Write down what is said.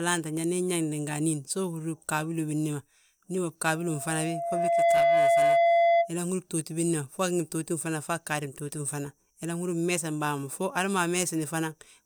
alaante anan yeeŋdi nga anín, alaante unan yeeŋdi nga anín so uhúri bgaabilo billi ma. Ndu ugí mo bgaabilo mfana bi, fo bii ggí bgaabilo mfana. Unan húri btooti billi ma fo agí ngi, btooti mfana fo agaadi btooti mfana. Inan húri mmeesen bàa ma, fo hala ma ameesni fana,